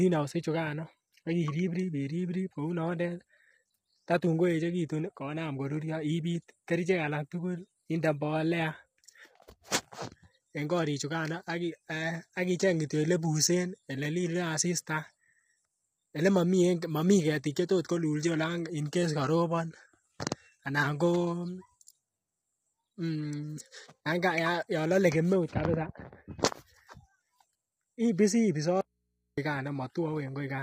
greenhouse chugano ak iriprip iriprip kouu nonden tatun ko echegitun konam koruryo ipit kerichek alak tugul inde mbolea en korichugano ak icheng kityo ele busen ii ele lile asista ole momii ketik che kotot kolul chi Incase korobon ana ko um yon lole kemeut kabisa ibisi ibiso koii Kano motwouu en koii